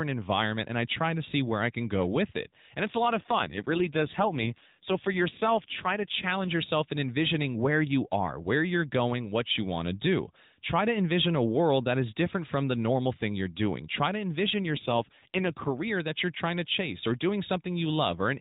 environment, and I try to see where I can go with it. And it's a lot of fun. It really does help me. So for yourself, try to challenge yourself in envisioning where you are, where you're going, what you want to do. Try to envision a world that is different from the normal thing you're doing. Try to envision yourself in a career that you're trying to chase or doing something you love or an